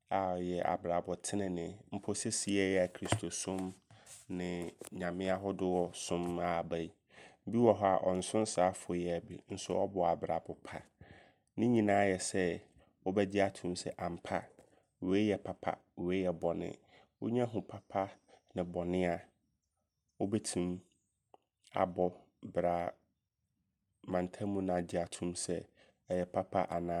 a ɔyɛ abrabɔ tenenee. Mpo seesei aa kristosom nee nyame ahodoɔ som a aba yi. Bi wɔ hɔ a ɔnsom saafoɔ yi a bi nso ɔbɔ abrabɔ pa. Ne nyinaa yɛ sɛ wobɛgye atomu sɛ ampa wei yɛ papa wei yɛ bɔne. Wo nya hu papa ne bɔne a wobɛtimi abɔ bra a mantamu no agye atomu sɛ ɔyɛ papa anaa